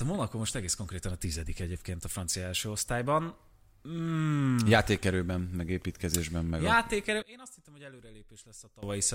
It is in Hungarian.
a Monaco most egész konkrétan a tizedik egyébként a francia első osztályban. Mm. Játékerőben, meg építkezésben. Meg Játékerő. A... Én azt hittem, hogy előrelépés lesz a tavalyi